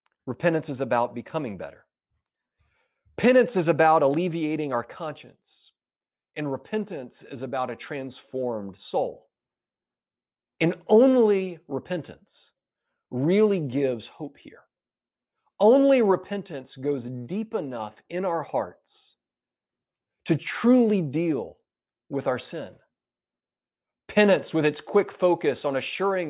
repentance is about becoming better. Penance is about alleviating our conscience, and repentance is about a transformed soul. And only repentance really gives hope here. Only repentance goes deep enough in our hearts to truly deal with our sin. Penance, with its quick focus on assuring